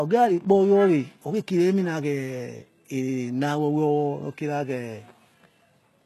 orari kpa oya owe orare rena nor kira khe